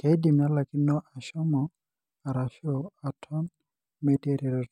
keidim nelaikino ashom arashu atone metii eretoto,